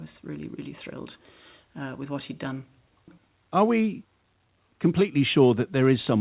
was really, really thrilled uh, with what he'd done. Are we completely sure that there is someone